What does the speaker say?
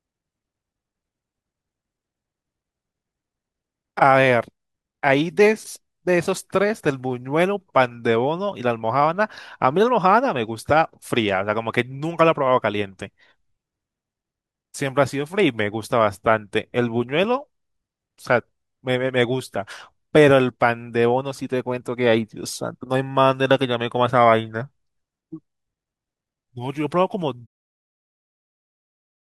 A ver, ahí de, es- de esos tres, del buñuelo, pan de bono y la almojábana, a mí la almojábana me gusta fría, o sea, como que nunca la he probado caliente. siempre ha sido free, me gusta bastante. El buñuelo, o sea, me, me, me gusta, pero el pan de bono sí te cuento que hay, Dios santo, no hay manera que yo me coma esa vaina. No, yo he probado como dos veces y me hagan de vomitar,